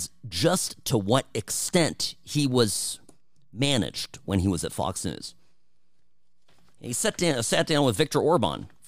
just to what extent he was managed when he was at Fox News. He sat down, sat down with Viktor Orban